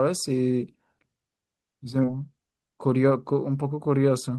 vez sí se me poco curioso, un poco curioso.